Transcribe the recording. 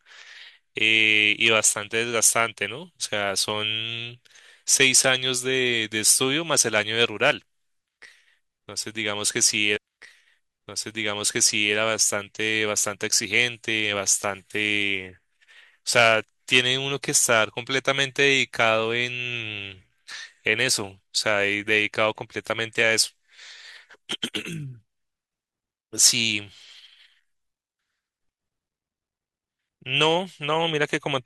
eh, y bastante desgastante, ¿no? O sea, son seis años de, de estudio más el año de rural. Entonces, digamos que sí era bastante, bastante exigente, bastante, o sea, tiene uno que estar completamente dedicado en, en eso, o sea, y dedicado completamente a eso. Sí, No, no, mira que como